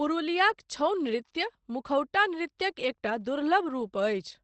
पुरुलियाक छऊ नृत्य मुखौटा नृत्यक एकटा दुर्लभ रूप अछि।